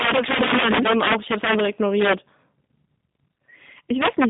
ja, das war bei mir gerade eben auch. Ich habe es einfach ignoriert. Ich weiß nicht,